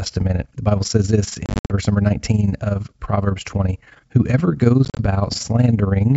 just a minute. The Bible says this in verse number 19 of Proverbs 20 Whoever goes about slandering